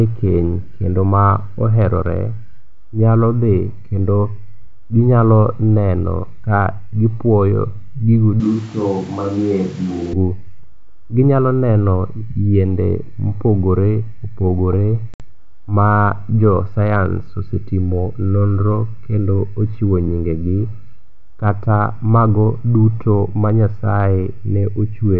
keny ma oherore nyalo dhi kendo ginyalo neno ka gipuoyo gigo duto manie bungu. Ginyalo neno yiende mopogore opogore ma jo sayans osetimo nonro kendo ose chiwo nyingegi kata mago duto ma Nyasaye ne ochweyo